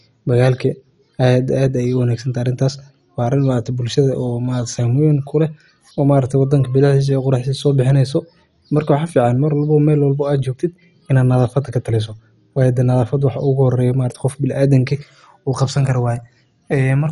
bagaalkii aad ay ugu naaxi doontaa intaas faaril maata bulshada oo maada sameyn kule uma aragto danbi bilashis iyo quruxiso bixineyso. Markuu xaf ciyaan mar labo meel laboo ajooftid inaad nadaafada ka talaysatoo waa da nadaafadu waxa ugu horeeyay maarka qof bil adinkii uu qabsan karawaayd. Eee markuu